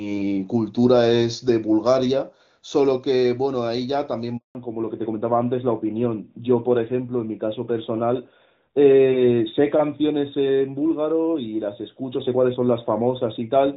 mi cultura es de Bulgaria, solo que, bueno, ahí ya también como lo que te comentaba antes, la opinión. Yo, por ejemplo, en mi caso personal, eh, sé canciones en búlgaro y las escucho, sé cuáles son las famosas y tal,